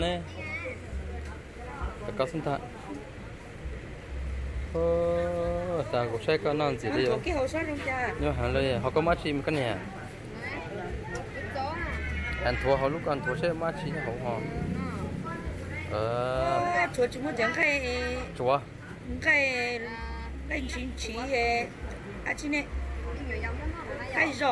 ấy tụi con sinh thật ô sao cũng sẽ có non gì đấy nhớ hàng đây họ có mắt mà cái này anh thua họ lúc anh thua sẽ mắt chim họ họ ờ chỗ chúng muốn chẳng cái chỗ cái lên chính trí à chị này cái rõ